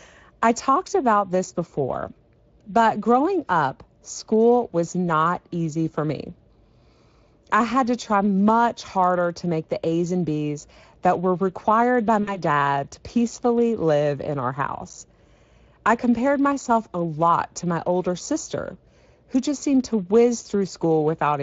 I talked about this before, but growing up, school was not easy for me. I had to try much harder to make the A's and B's that were required by my dad to peacefully live in our house. I compared myself a lot to my older sister, who just seemed to whiz through school without